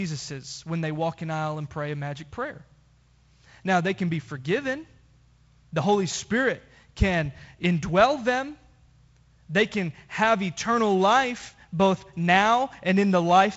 Jesuses when they walk an aisle and pray a magic prayer. Now, they can be forgiven. The Holy Spirit can indwell them. They can have eternal life both now and in the life